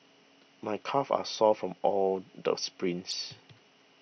my calves are sore from all the sprints